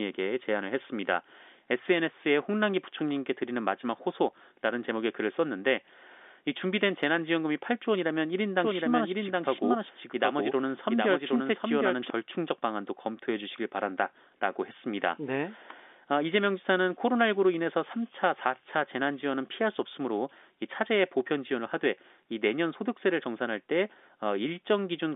부총리에게 제안을 했습니다. SNS에 홍남기 부총리님께 드리는 마지막 호소라는 제목의 글을 썼는데 이 준비된 재난지원금이 8조 원이라면 1인당 10만 원씩 지급하고 이 나머지로는 선별 핀셋 지원하는 절충적 방안도 검토해 주시길 바란다라고 했습니다. 네. 아, 이재명 지사는 코로나19로 인해서 3차, 4차 재난 지원은 피할 수 없으므로 이차제에 보편 지원을 하되 이 내년 소득세를 정산할 때 어, 일정 기준